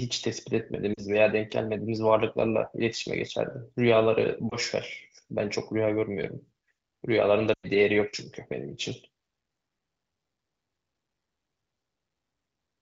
hiç tespit etmediğimiz veya denk gelmediğimiz varlıklarla iletişime geçerdim. Rüyaları boş ver. Ben çok rüya görmüyorum. Rüyaların da bir değeri yok çünkü benim için.